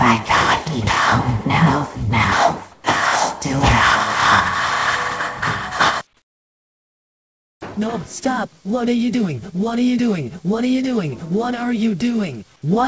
my god, now, now, no, do it. No, stop. What are you doing? What are you doing? What are you doing? What are you doing? What